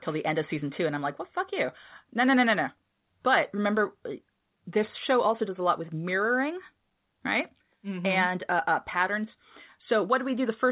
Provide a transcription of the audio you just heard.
till the end of season two, and I'm like, well, fuck you. No, no, no, no, no. But remember, this show also does a lot with mirroring, right? Mm-hmm. And uh, uh, patterns. So, what do we do the first